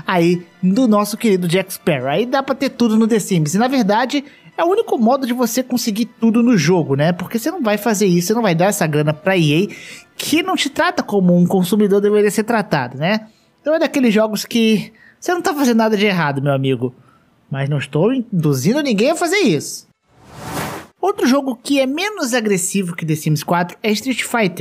aí do nosso querido Jack Sparrow. Aí dá pra ter tudo no The Sims. E na verdade, é o único modo de você conseguir tudo no jogo, né? Porque você não vai fazer isso, você não vai dar essa grana pra EA, que não te trata como um consumidor deveria ser tratado, né? Então é daqueles jogos que você não tá fazendo nada de errado, meu amigo. Mas não estou induzindo ninguém a fazer isso. Outro jogo que é menos agressivo que The Sims 4 é Street Fighter